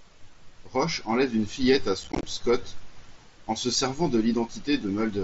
Roche enlève une fillette à Swampscott en se servant de l'identité de Mulder.